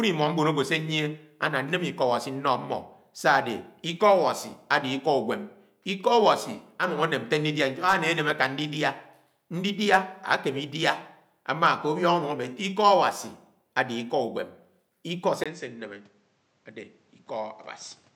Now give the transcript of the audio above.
imọ agwo se ñyie ana nñémé ikọ Awasi ññọ ámọ sá-adé ikọ Awasi ade ikọ uñwém, ikọ Awasi anúng áném ñte ndidia idáhámi anúng aném ákán ndidia. Ñdidia akémé idiá amá kó awiong anúng údóng adé ikọ Awasi adi ikọ uwém, ikọ se nsé némé adé ikọ Awasi.